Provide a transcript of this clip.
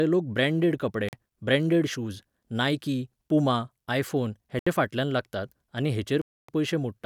लोक ब्रॅन्डेड कपडे, branded shoes, Nike, Puma, iPhone हेजे फाटल्यान लागतात आनी हेचेर पयशे मोडटात.